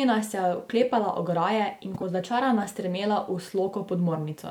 se je oklepala ograje in kot začarana strmela v sloko podmornico.